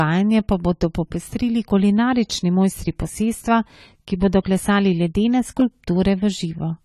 dogajanje pa bodo popestrili kulinarični mojstri posestva, ki bodo klesali ledene skulpture v živo.